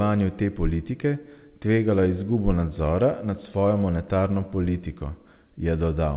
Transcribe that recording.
te politike tvegala izgubo nadzora nad svojo monetarno politiko, je dodal.